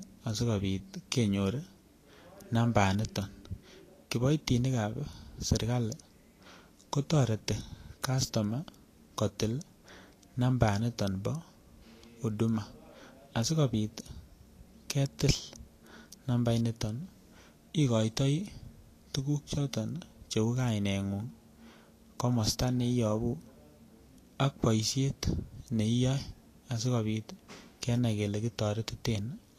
asikopit kenyor nambait niton kiboitinikab sirkali kotoreti kastomayat kotik nambaa niton bo Udhuma asikopit ketil nambait niton ikoitoi tukuk choton cheu kainenguny komosto neibu ak boishet neiyo asikopit kenai kele kitoretiten